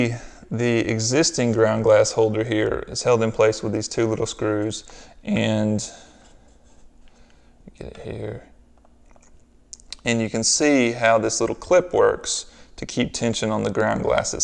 the existing ground glass holder here is held in place with these two little screws and get it here. And you can see how this little clip works to keep tension on the ground glass